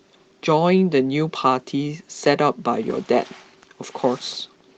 join the new party set up by your dad of course